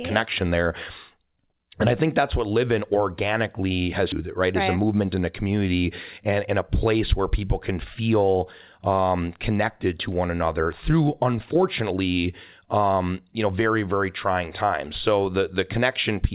yeah. connection there. And I think that's what Livin organically has right? Is a movement and a community and, and a place where people can feel um, connected to one another through, unfortunately, um, you know, very, very trying times. So the the connection